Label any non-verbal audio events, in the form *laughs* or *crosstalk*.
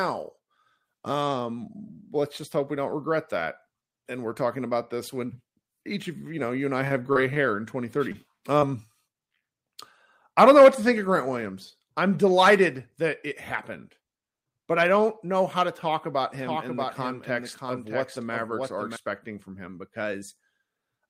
now. Um, let's just hope we don't regret that. And we're talking about this when each of you know you and I have gray hair in 2030. *laughs* Um, I don't know what to think of Grant Williams. I'm delighted that it happened but I don't know how to talk about him in the context of what the Mavericks are expecting from him because